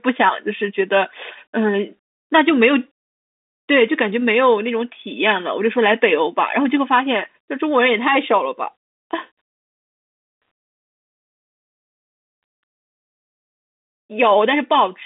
不想，就是觉得，嗯、那就没有，对，就感觉没有那种体验了。我就说来北欧吧，然后结果发现，这中国人也太少了吧。有，但是不好